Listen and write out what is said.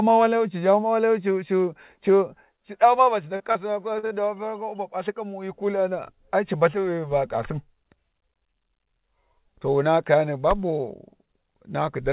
ma walayu ci ʒha ma walayu ci ʒha ci ʒha ɗawu ma va ci ndakhi ƙasinu p'a lthiƙamu yi kulli ya ɗa ai ci balthi va ƙasin to wuna kayani babu nahakhi